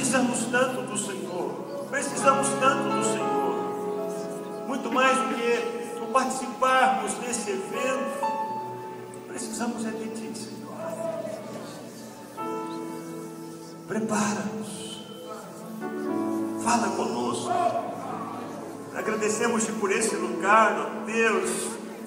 Precisamos tanto do Senhor. Precisamos tanto do Senhor muito mais do que por participarmos desse evento, precisamos é de Ti, Senhor. Prepara-nos, fala conosco. Agradecemos-te por esse lugar, ó Deus,